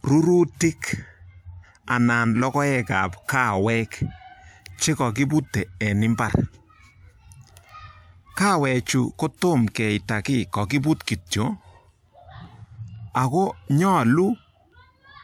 rurutik anan logoekab kawek chekakiputei en mbar. Kawechu ko tom keita kiy kakiput kitio. Ako nyolu